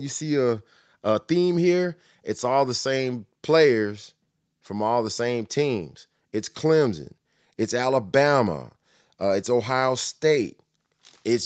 You see a, a theme here. It's all the same players from all the same teams. It's Clemson. It's Alabama. Uh, it's Ohio State. It's